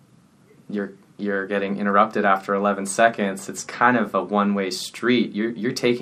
you're you're getting interrupted after 11 seconds. It's kind of a one way street. You're you're taking